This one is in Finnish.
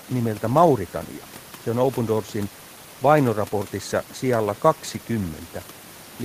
nimeltä Mauritania. Se on Open Doorsin vainoraportissa sijalla 20